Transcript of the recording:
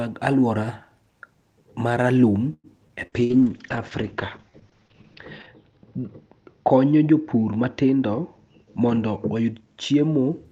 mag alwora maralum e piny Afrika. Konyo jopur matindo mondo oyud chiemo